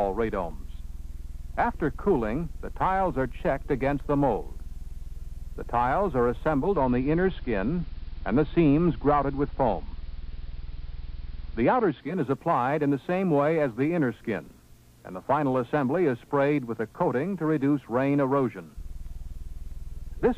radomes. After cooling, the tiles are checked against the mold. The tiles are assembled on the inner skin and the seams grouted with foam. The outer skin is applied in the same way as the inner skin, and the final assembly is sprayed with a coating to reduce rain erosion. This